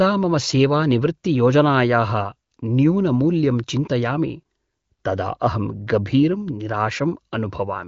मम सेवानिवृत्तियोजनायाः न्यूनमूल्यं चिन्तयामि तदा अहं गभीरं निराशं अनुभवामि।